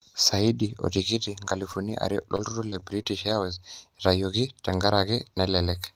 Saidi otikiti nkalifuni are loturur le British Airways itayioki tengaraki nelelek